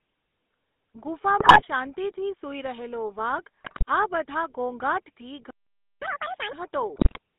ગુફામાં શાંતિથી સૂઈ રહેલો વાઘ આ બધા ઘોંઘાટથી ઘણો પરેશાન હતો.